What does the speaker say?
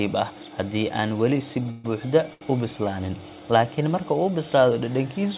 ah haddii aan weli si buuxda u bislaanin, laakiin marka uu bislaado dhadhankiisu